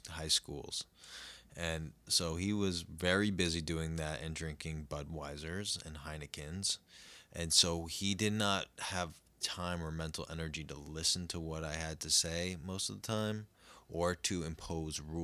high schools. And so he was very busy doing that and drinking Budweisers and Heinekens. And so he did not have time or mental energy to listen to what I had to say most of the time or to impose